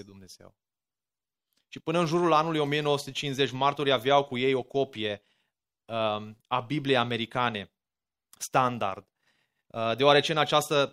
Dumnezeu. Și până în jurul anului 1950, martorii aveau cu ei o copie uh, a Bibliei americane, standard, uh, deoarece în această